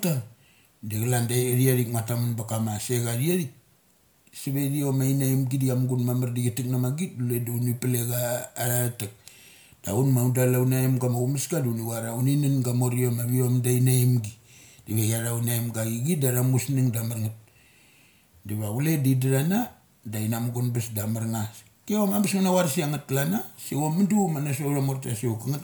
da chlan da ithi a thik ma ngua tamun ba kama se cha thi athik. Savethi om aingamimgi da chia chun mamar da chia tek na magit du chule do uni palek a atha thalek da un ma undal aunaimaga ma aumaska dua ini vara uni nun gamoriaom aviom dain naimgi ia cha thaun naimga ia chi da tha musnung da amarngeth. Dava chule da indatha na, da ina mugun bes da amarngus. Kiom ang bes ngu na varasia ngeth kalanna, so chok mudu ma na sot aunamorta si chok kangeth